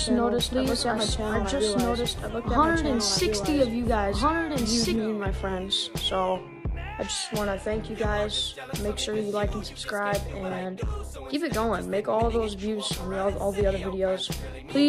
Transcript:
channel. Please, I, I just noticed, I looked at my channel and I realized 160 of you guys viewed me and my friends. So, I just want to thank you guys. Make sure you like and subscribe and keep it going. Make all those views from all, all the other videos. Please